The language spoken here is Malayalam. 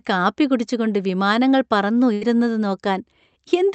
കാപ്പി കുടിച്ചുകൊണ്ട് വിമാനങ്ങൾ പറന്നുയരുന്നത് നോക്കാൻ എന്ത്